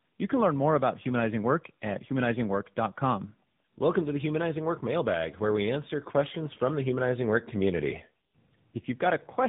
You can learn more about Humanizing Work at humanizingwork.com. Welcome to the Humanizing Work mailbag, where we answer questions from the Humanizing Work community. If you've got a question